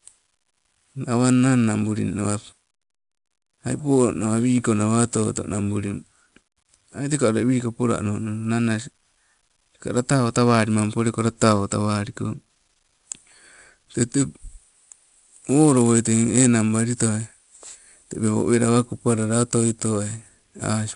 awa na nang nabuli nawa, ai poulo nawa wiko toto nabulu, ai te ka we wiko polanonna nai teka latawo tawali mampo latawo tawalikoo. Tete olowoi enang balitowai te pepo wakupalala otoitowai